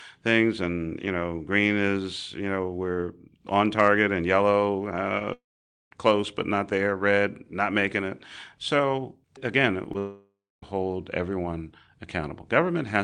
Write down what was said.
things, and you know, green is you know we're on target, and yellow, uh, close but not there, red, not making it. So again, it was hold everyone accountable. Government has